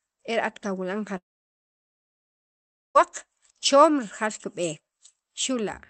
e ra'at kawilan puwaq choom li puwaq kib'eek xu' la'